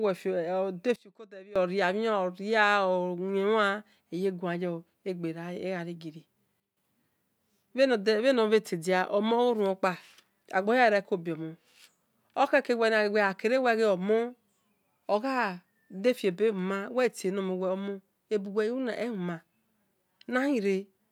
odefiu kode bhi ona mhico oria owie wan eye guan yor egberale egharie gie-rie bhe nor bhe tay dia omen oghoruon kpa agbonhia rere ko biomo okeke wel gha kere oman ogha defie be huma wel tie omon ebuwel lu na ejuma nahire